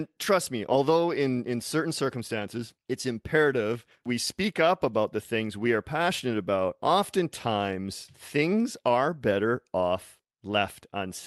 trust me, although in, in certain circumstances it's imperative we speak up about the things we are passionate about, oftentimes things are better off left unsaid.